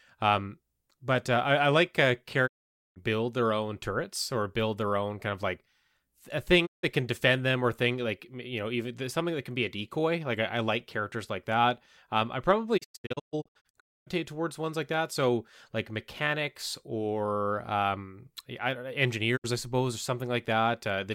Um, but uh, I, I, like uh, characters build their own turrets or build their own kind of like th- things that can defend them or thing like you know even something that can be a decoy like i, I like characters like that um, i probably still gravitate towards ones like that so like mechanics or um, I, engineers i suppose or something like that uh, they've